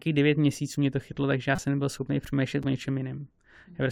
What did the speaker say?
devět měsíců mě to chytlo, takže já jsem nebyl schopný přemýšlet o něčem jiném. Já prostě,